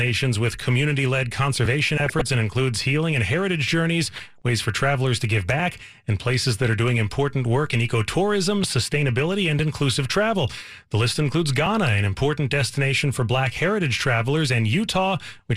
destinations with community led conservation efforts and includes healing and heritage journeys, ways for travelers to give back, and places that are doing important work in ecotourism, sustainability, and inclusive travel. The list includes Ghana, an important destination for black heritage travelers, and Utah, which